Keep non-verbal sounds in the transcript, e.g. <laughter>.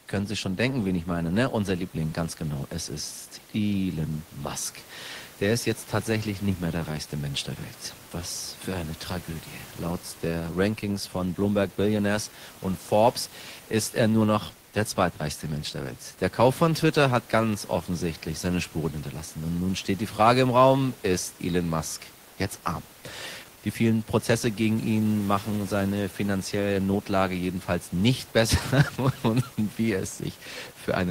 können sich schon denken, wen ich meine, ne? Unser Liebling, ganz genau. Es ist Elon Musk. Der ist jetzt tatsächlich nicht mehr der reichste Mensch der Welt. Was für eine Tragödie. Laut der Rankings von Bloomberg Billionaires und Forbes ist er nur noch der zweitreichste Mensch der Welt. Der Kauf von Twitter hat ganz offensichtlich seine Spuren hinterlassen. Und nun steht die Frage im Raum, ist Elon Musk jetzt arm? Die vielen Prozesse gegen ihn machen seine finanzielle Notlage jedenfalls nicht besser <laughs> und wie es sich für einen